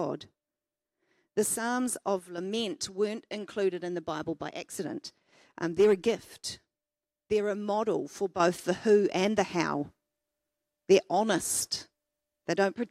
God. The Psalms of Lament weren't included in the Bible by accident. Um, they're a gift, they're a model for both the who and the how. They're honest, they don't